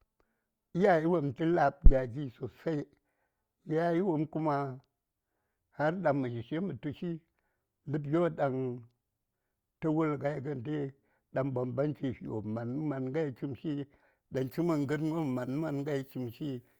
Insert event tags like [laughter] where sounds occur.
[unintelligible] iyayi wopm tə la:b gya gi sosai yayu wopm kuma har daŋ mə shishi mə tushi ləb yo daŋ tə wul ŋai gəndi daŋ bambanchi vi wopm manda manŋai chimshi daŋ chiŋən gənwopm manda man ŋai chimshi